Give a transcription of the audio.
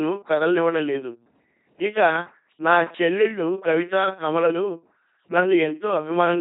కదలనివ్వడం లేదు ఇక నా చెల్లెళ్ళు కవిత కమలలు నన్ను ఎంతో అభిమానంగా